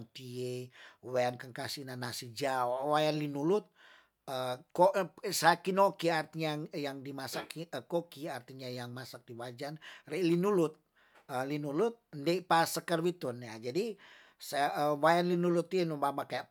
tie wean ke kasinan nasi jao wayan linulut, ko sa ki no ki artian yang di masak koki artinya yang masak di wajan, re linulut linulut ni pa sekerwitun, jadi wayan linuluti nu mamake